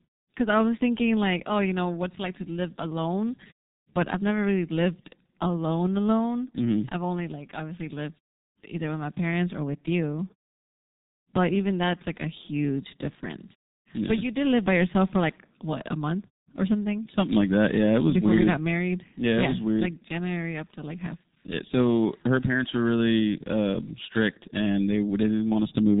because I was thinking like, oh, you know, what's like to live alone, but I've never really lived alone alone. Mm-hmm. I've only like obviously lived either with my parents or with you. But even that's like a huge difference. Yeah. But you did live by yourself for like what, a month or something? Something like that. Yeah, it was before weird. we got married. Yeah, yeah, it was weird. Like January up to like half so her parents were really uh, strict, and they, they didn't want us to move